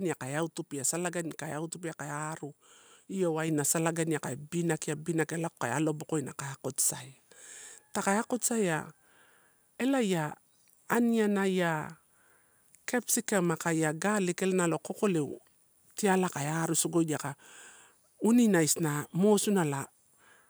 salagani kai autupia salogani kai ewtupia ka ari io waina salaganiai ka bibinakia, bibinakia lago kai alo bokoina ka akotosia. Taka akotosia elaia, aniana, ia capsicam aka ia garlic ela nalo kokoleu tialai ka aru sogoidia, unina isina mosunala